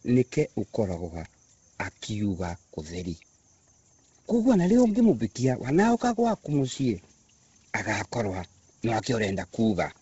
nike ukoragwa akiuga. Kutheri koguo anariria ungimurikia ana auka gwaku mucii, aaakorwa nake urenda koga.